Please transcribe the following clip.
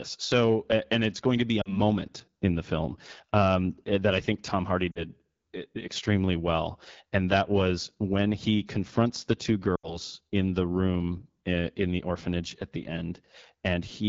this so uh, and it's going to be a moment in the film um, eh, that I think Tom Hardy did eh, extremely well and that was when he confronts the two girls in the room eh, in the orphanage at the end and